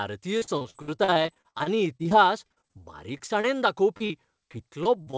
भारतीय संस्कृताय आनी इतिहास बारीकसाणेन दाखोवपी कितलो